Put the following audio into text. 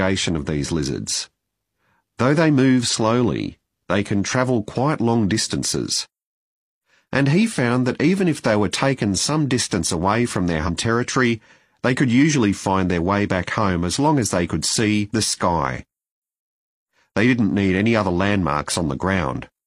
navigation of these lizards. Though they move slowly, they can travel quite long distances. And he found that even if they were taken some distance away from their territory, they could usually find their way back home as long as they could see the sky. They didn't need any other landmarks on the ground.